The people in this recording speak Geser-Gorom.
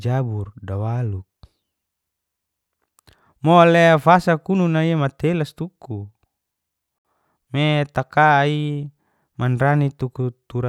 dajabur dawaluk. Muala fasakunu naira matelas tuku me takai mandrani tuku